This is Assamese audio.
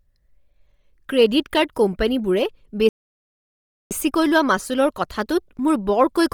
ক্ৰেডিট কাৰ্ড কোম্পানীবোৰে বেচিকৈ লোৱা মাচুলৰ কথাটোত মোৰ বৰকৈ